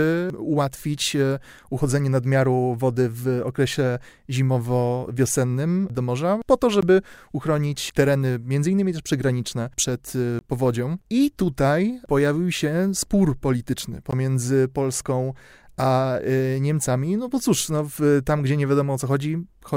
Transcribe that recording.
ułatwić e, uchodzenie nadmiaru wody w okresie zimowo-wiosennym do morza, po to, żeby uchronić tereny, między innymi też przygraniczne, przed e, powodzią. I tutaj pojawił się spór polityczny pomiędzy Polską a e, Niemcami. No bo cóż, no, w, tam gdzie nie wiadomo o co chodzi,